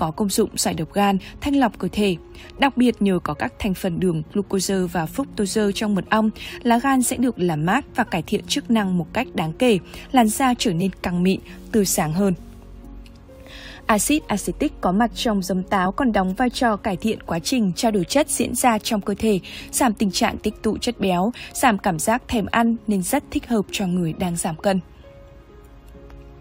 có công dụng giải độc gan, thanh lọc cơ thể. Đặc biệt nhờ có các thành phần đường glucose và fructose trong mật ong, lá gan sẽ được làm mát và cải thiện chức năng một cách đáng kể, làn da trở nên căng mịn, tươi sáng hơn. Acid acetic có mặt trong giấm táo còn đóng vai trò cải thiện quá trình trao đổi chất diễn ra trong cơ thể, giảm tình trạng tích tụ chất béo, giảm cảm giác thèm ăn nên rất thích hợp cho người đang giảm cân.